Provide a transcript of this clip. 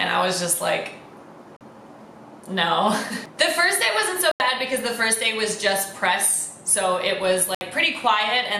and I was just like no. the first day wasn't so bad because the first day was just press so it was like pretty quiet and